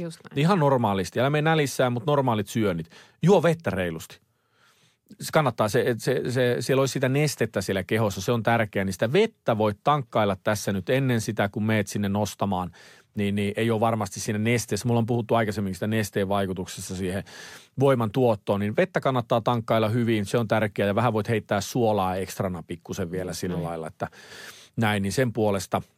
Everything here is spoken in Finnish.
Ihan normaalisti. Älä mene nälissään, mutta normaalit syönnit. Juo vettä reilusti se kannattaa, se, se, se, siellä olisi sitä nestettä siellä kehossa, se on tärkeää, niin sitä vettä voit tankkailla tässä nyt ennen sitä, kun meet sinne nostamaan niin, niin ei ole varmasti siinä nesteessä. Mulla on puhuttu aikaisemmin sitä nesteen vaikutuksessa siihen voiman tuottoon, niin vettä kannattaa tankkailla hyvin, se on tärkeää ja vähän voit heittää suolaa ekstrana pikkusen vielä sillä näin. lailla, että näin, niin sen puolesta